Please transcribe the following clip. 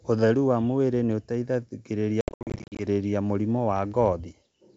ũtheri wa mwĩrĩ nĩũteithagia kũgirĩrĩria mĩrimũ ya ngothi